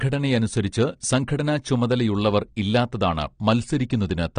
ഭരണഘടനയനുസരിച്ച് സംഘടനാ ചുമതലയുള്ളവർ ഇല്ലാത്തതാണ് മത്സരിക്കുന്നതിന്